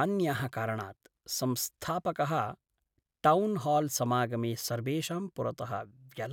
हान्याः कारणात् संस्थापकः टौन्हाल्समागमे सर्वेषां पुरतः व्यलपत्।